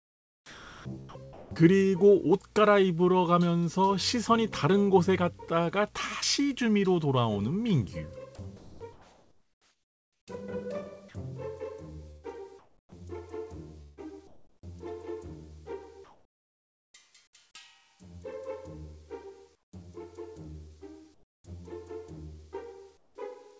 그리고 옷 갈아입으러 가면서 시선이 다른 곳에 갔다가 다시 주미로 돌아오는 민규.